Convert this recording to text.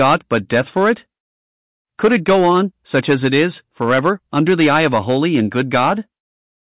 aught but death for it? Could it go on, such as it is, forever, under the eye of a holy and good God?